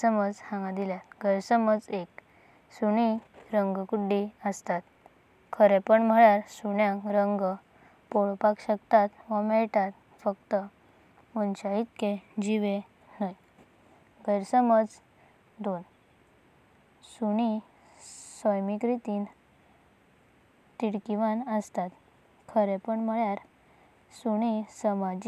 गरसमजा। गरसमजा एक सुनीं रंगकुड़े असतात। खरेपण म्हळेया सुन्यांक रंग पालोवांक मेलतात व शकतात फकत मनाशां इतलें जीवे म्हाय। गरसमजा दून दुनीं सैमिका रितीन तिडाकिवंत असतात। ख्रेंपण म्हळेयर सुनीं सामाजिक